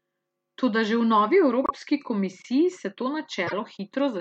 Toda že v novi Evropski komisiji se to načelo hitro